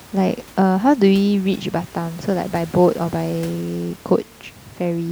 like uh how do we reach Batam so like by boat or by coach ferry